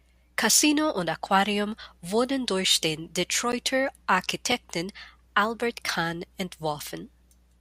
Casino und Aquarium wurden durch den Detroiter Architekten Albert Kahn entworfen.